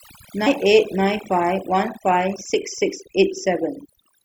nine eight nine five one five six six eight seven